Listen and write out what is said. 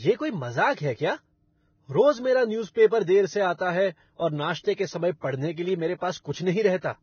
ये कोई मज़ाक है क्या? रोज़ मेरा न्यूज़ पेपर देर से आता है और नाश्ते के समय पढ़ने के लिए मेरे पास कुछ नहीं रहता।